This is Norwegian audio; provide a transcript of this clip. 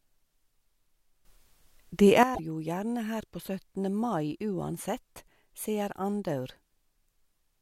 De er jo gjerne her på 17. mai uansett, sier Andaur.